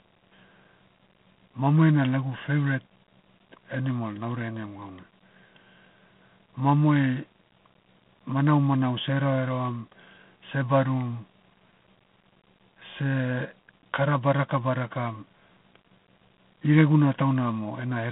mamoe na lagu favourite, animal naura heniam gauna. Mamoe, manau manau seh hereva herevam, seh badum, seh, kara badaka badakam. Ireguna tauna mo ena